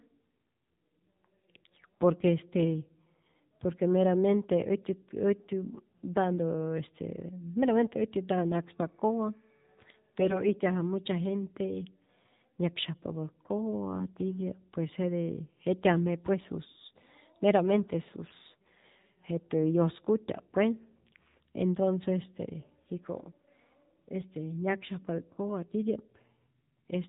por que este por que meramente äjtyät äjtyä nta'ntä meramente äjtyät nta'ntä nakspa kowa, pero ijtyaju mucha gente nyaksyajpapä' kowa titi'ap pues jete jetyajme pues sus meramente sus jetä yoskutya'p pue, entonce este jiko este nyaksyajpapä kowa titya'p